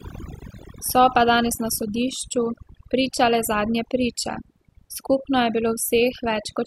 So pa danes na sodišču pričale zadnje priče, skupno je bilo vseh več kot